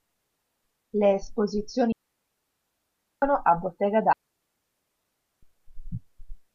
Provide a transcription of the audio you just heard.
Le esposizioni a Bottega d'arte